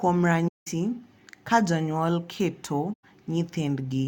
Kuom ranyisi, ka jonyuol keto nyithindgi